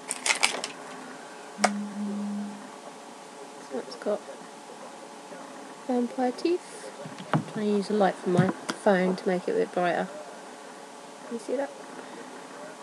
So it's got vampire teeth. I use a light from my phone to make it a bit brighter. Can you see that?